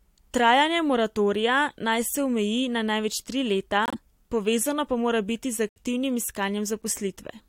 Trajanje moratorija naj se omeji na največ tri leta, povezano pa mora biti z aktivnim iskanjem zaposlitve.